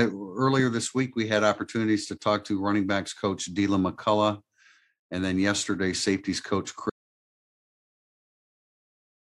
earlier this week we had opportunities to talk to running backs coach Deland McCullough and then yesterday safeties coach Chris